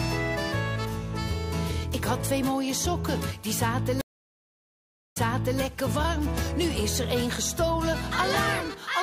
Ik had twee mooie sokken, die zaten lekker warm. Nu is er één gestolen. Alarm!